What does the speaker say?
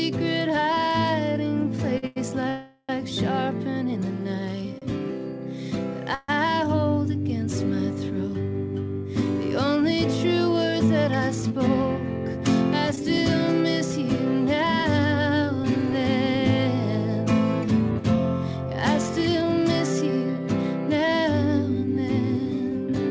secret hiding place like sharpening the knife. that I spoke. I still miss you.